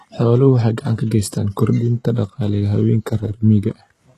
Xooluhu waxay gacan ka geystaan ??kordhinta dakhliga haweenka reer miyiga ah.